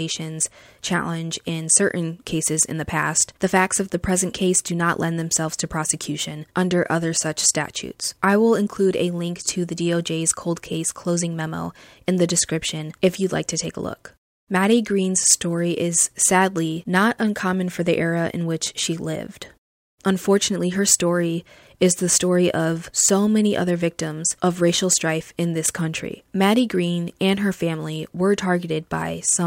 limitations challenge in certain cases in the past, the facts of the present case do not lend themselves to prosecution under other such statutes. I will include a link to the DOJ's cold case closing memo in the description if you'd like to take a look. Mattie Green's story is sadly not uncommon for the era in which she lived. Unfortunately, her story is the story of so many other victims of racial strife in this country. Mattie Green and her family were targeted by